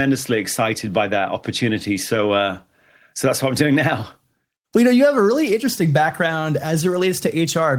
tremendously excited by that opportunity. So, uh, so that's what I'm doing now. Well, you know, you have a really interesting background as it relates to HR